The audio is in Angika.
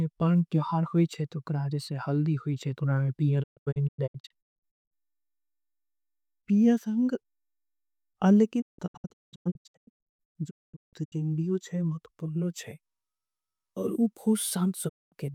शांत स्वभाव के